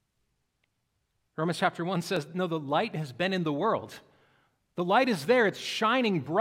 Romans chapter 1 says, No, the light has been in the world. The light is there, it's shining bright